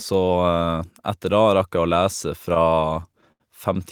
Så etter da rakk jeg å lese fra fem